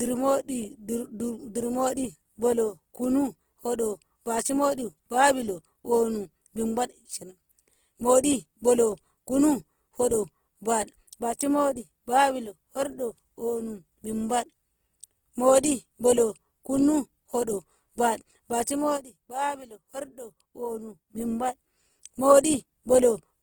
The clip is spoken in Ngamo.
dir moɗi, dir- dir moɗi, bolo, kunu, hoɗo, baci moɗi, babilo, ɓonu, bimbad, moɗi, bolo, kunu, hoɗo, bad, bashi moɗi, babilo, horɗo, ɓonu, bimbad, moɗi, bolo, kunu, hoɗo, bad, bashi moɗi, babilo, horɗo, ɓonu, bimbad, moɗi, bolo,